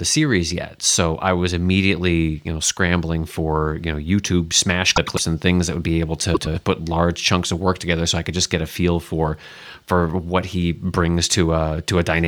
the series yet, so I was immediately you know scrambling for you know YouTube smash clips and things that would be able to to put large chunks of work together, so I could just get a feel for for what he brings to a to a dynamic